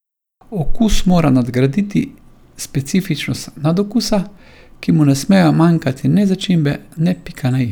Okus mora nadgraditi specifičnost nadokusa, ki mu ne smejo manjkati ne začimbe ne pika na i.